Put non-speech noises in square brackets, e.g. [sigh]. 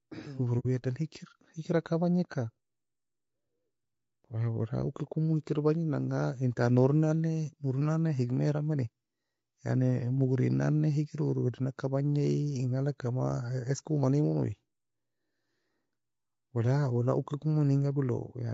[noise] wer wer dan hikr hikr ageka bagnieka, [hesitation] wala ukir komo hikr bagni enanga enta nourin nan nae nouri nan nae حكمة era mani, يعني mugri enan nae hikr wer wer dan ageka bagai enga alag ka esk uoe mani mo, wala wala uki komo enin gabilo يعني